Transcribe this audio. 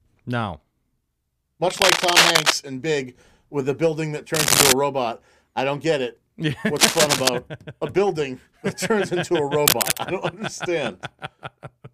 No. Much like Tom Hanks and Big with the building that turns into a robot, I don't get it. What's fun about a building that turns into a robot? I don't understand.